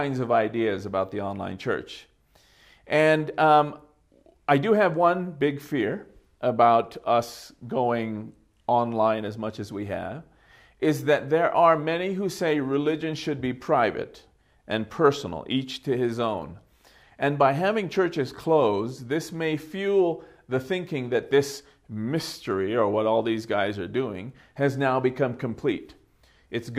kinds of ideas about the online church. And um, I do have one big fear about us going online as much as we have is that there are many who say religion should be private and personal, each to his own. And by having churches closed, this may fuel the thinking that this mystery, or what all these guys are doing, has now become complete. It's